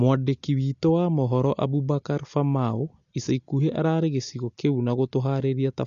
Mwandĩki wĩtũ wa mohoro Aboubakar Famau ica ikuhĩ ararĩ gĩcigo kĩu na gũtũharĩria